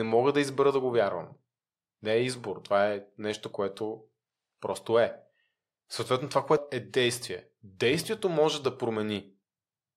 мога да избера да го вярвам. Не е избор, това е нещо, което просто е. Съответно, това, което е действие. Действието може да промени